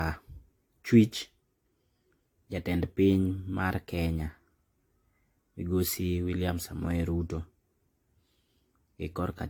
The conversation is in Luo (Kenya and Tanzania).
chwich jatend piny mar Kenya migosi William Samoei Ruto. E kor